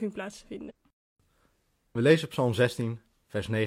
plaats te vinden. We lezen op Psalm 16, vers 9